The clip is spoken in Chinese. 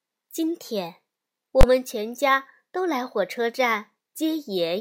今天，我们全家都来火车站接爷